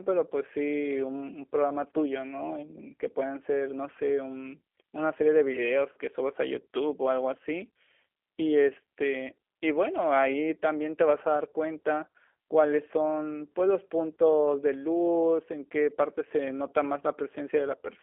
pero pues sí un, un programa tuyo, ¿no? En que pueden ser, no sé, un- una serie de videos que subas a YouTube o algo así y este, y bueno, ahí también te vas a dar cuenta cuáles son, pues, los puntos de luz, en qué parte se nota más la presencia de la